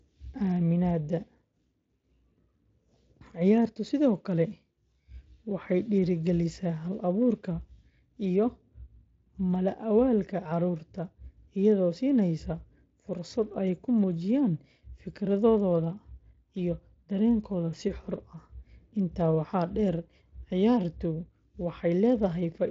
is-aaminaadda. Ciyaartu sidoo kale waxay dhiirrigelisaa hal-abuurka iyo mala-awaalka carruurta, iyadoo siinaysa fursad ay ku muujiyaan fikradooda iyo dareenkooda si xor ah. Intaa waxaa dheer, ciyaartu waxay leedahay